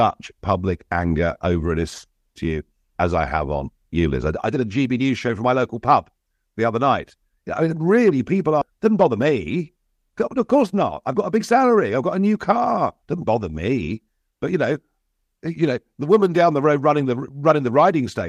such public anger over an issue as I have on ULEZ. I did a GB News show for my local pub the other night. I mean, really, people are, doesn't bother me. Of course not. I've got a big salary. I've got a new car. Doesn't bother me. But you know, eh, you know, the woman down the road running the running the riding